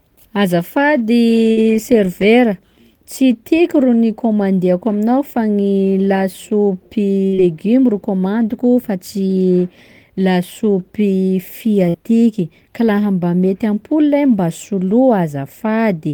Azafady servera, tsy tiky ro nikômandiko aminao fa gny lasopy legimo ro kômandiko fa tsy lasopy fia tiky ka laha mba mety ampoly lehy mba soloy azafady.